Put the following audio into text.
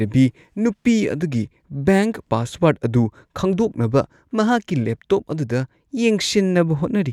ꯑꯣꯏꯔꯕꯤ ꯅꯨꯄꯤ ꯑꯗꯨꯒꯤ ꯕꯦꯡꯛ ꯄꯥꯁꯋꯔꯗ ꯑꯗꯨ ꯈꯪꯗꯣꯛꯅꯕ ꯃꯍꯥꯛꯀꯤ ꯂꯦꯞꯇꯣꯞ ꯑꯗꯨꯗ ꯌꯦꯡꯁꯤꯟꯅꯕ ꯍꯣꯠꯅꯔꯤ꯫